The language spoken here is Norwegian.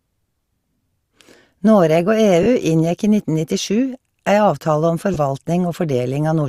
Noreg og EU inngjekk i 1997 ei avtale om forvaltning og fordeling av